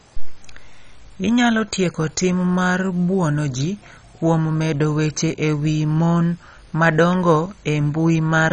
Inyalo tieko tim mar buono ji kuom medo weche e wi mon madongo e mbui mar